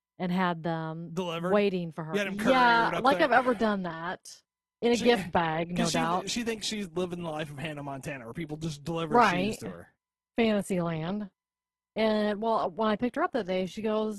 and had them delivered, waiting for her. yeah, like there. I've ever done that in a she, gift eh, bag, no she, doubt. She thinks she's living the life of Hannah Montana, where people just deliver right. shoes to her. Fantasyland. And well, when I picked her up that day, she goes,